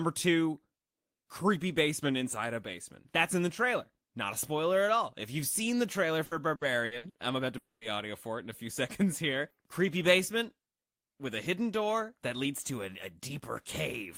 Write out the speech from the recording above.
two, creepy basement inside a basement. That's in the trailer. Not a spoiler at all. If you've seen the trailer for Barbarian, I'm about to the audio for it in a few seconds here. Creepy basement, with a hidden door that leads to a, a, deeper cave,